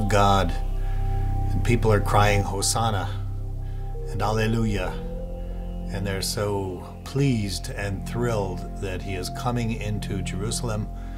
of God. And people are crying, Hosanna and Alleluia. And they're so pleased and thrilled that he is coming into Jerusalem